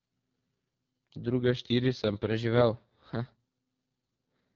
Druge štiri sem preživel, heh.